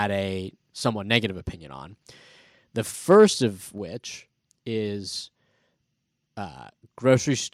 a somewhat negative opinion on. The first of which is uh, grocery